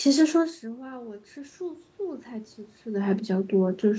其实说实话，我吃素素菜其实吃的还比较多，就